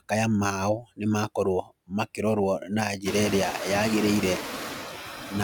makaya mao nĩmakorwo makĩrorwo na njĩra ĩrĩa yagĩrĩire, na